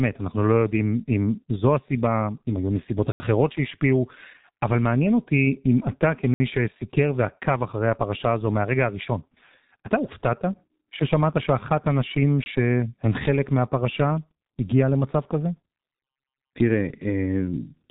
באמת, אנחנו לא יודעים אם זו הסיבה, אם היו נסיבות אחרות שהשפיעו, אבל מעניין אותי אם אתה כמי שסיקר ועקב אחרי הפרשה הזו מהרגע הראשון, אתה הופתעת ששמעת שאחת הנשים שהן חלק מהפרשה הגיע למצב כזה? תראה, אה,